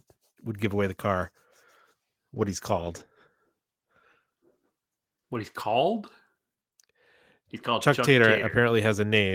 would give away the car. What he's called. What he's called? He's called Chuck, Chuck Tater, Tater, apparently has a name